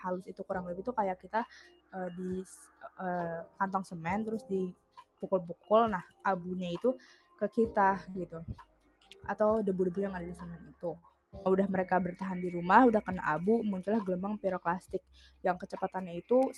halus itu kurang lebih itu kayak kita uh, di uh, kantong semen terus di pukul-pukul nah abunya itu ke kita gitu atau debu-debu yang ada di semen itu udah mereka bertahan di rumah, udah kena abu, muncullah gelombang piroklastik yang kecepatannya itu 100